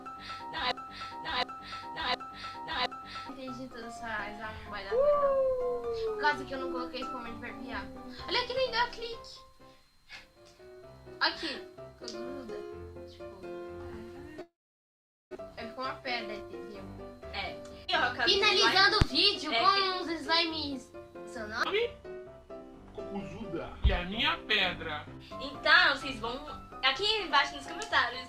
tentei de dançar, mas ah, não vai dar uh. Por causa que eu não coloquei espuma de barbear. Olha que lindo, clique. Aqui. Gruda. Tipo... É com uma pedra, entendeu? É. E, ó, Finalizando o vídeo é com os slimes. Seu nome? Cocuzuda. E a minha pedra. Então, vocês vão aqui embaixo nos comentários